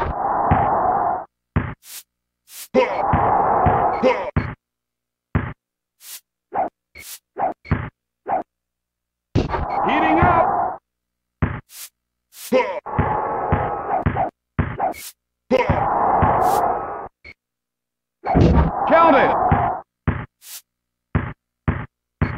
Pá!